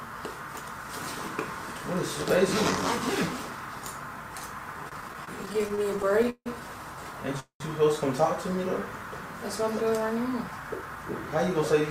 What is space? give me a break? Ain't you supposed to come talk to me though? That's what I'm doing right now. How you gonna say